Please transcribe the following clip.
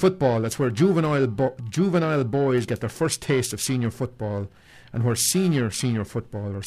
football, that's where juvenile, bo- juvenile boys get their first taste of senior football and where senior, senior footballers